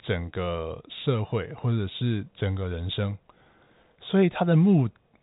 整个社会或者是整个人生，所以他的目